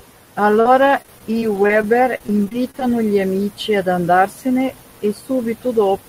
Allora i Webber invitano gli amici ad andarsene e subito dopo